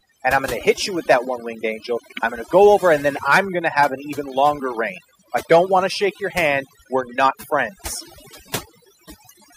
and I'm going to hit you with that one winged angel. I'm going to go over and then I'm going to have an even longer reign. I don't want to shake your hand. We're not friends.